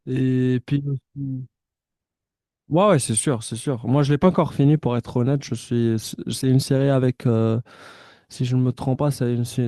Et puis, Ouais, ouais, c'est sûr, c'est sûr. Moi, je l'ai pas encore fini, pour être honnête. Je suis, c'est une série avec, euh, si je ne me trompe pas, c'est une, c'est